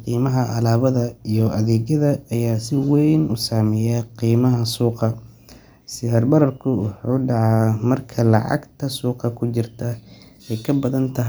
qiimaha alaabada iyo adeegyada ayaa si weyn u saameeya qiimaha suuqa. Sicir bararku wuxuu dhacaa marka lacagta suuqa ku jirta ay ka badan